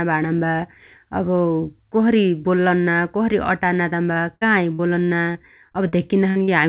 भाणाम्बा? अब कसरी बोलन्ना कसरी अटान्ना ताम्बा अब काहाइ बोलन्ना अब धेक्किनाछन् गी